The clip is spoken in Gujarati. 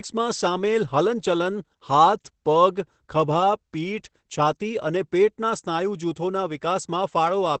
સામેલ હલનચલન હાથ, પગ, ખભા, પીઠ, છાતી અને પેટના સ્નાયુ જૂથોના વિકાસમાં ફાળો